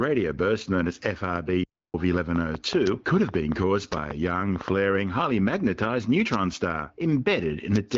radio burst known as FRB 121102 could have been caused by a young, flaring, highly magnetized neutron star embedded in a